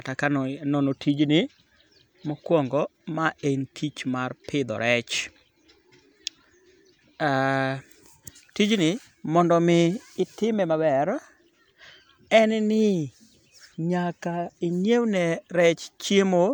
kata kanono tijni mokwongo ma en tich mar pidho rech. Tijni mondo omi itime maber, en ni nyaka inyiewne rech chiemo